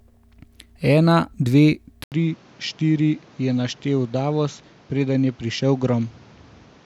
Ena, dve, tri, štiri, je naštel Davos, preden je prišel grom.